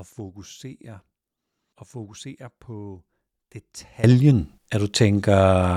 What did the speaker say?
og fokusere, og fokusere på detaljen, at du tænker,